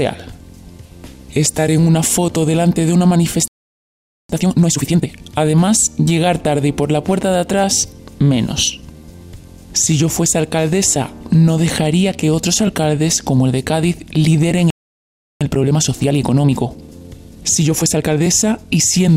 Real? Estar en una foto delante de una manifestación no es suficiente, además llegar tarde y por la puerta de atrás, menos. Si yo fuese alcaldesa, no dejaría que otros alcaldes, como el de Cádiz, lideren el problema social y económico, si yo fuese alcaldesa y siendo